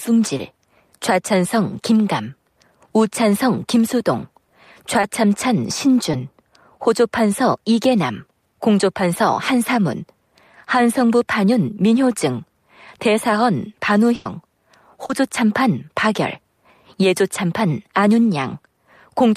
박승질, 좌찬성 김감, 우찬성 김소동, 좌참찬 신준, 호조판서 이계남, 공조판서 한사문, 한성부 반윤 민효증, 대사헌 반우형, 호조참판 박열, 예조참판 안윤양,